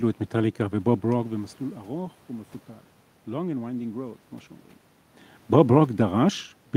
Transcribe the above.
את מטאליקה ובוב רוק במסלול ארוך ומפותל, long and winding road, כמו שאומרים. בוב רוק דרש,